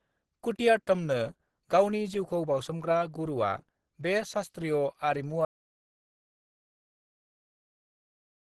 कुटियाट्टमनो गावनि जीउखौ बाउसोमग्रा गुरुआ बे शास्त्रीय आरिमुआरि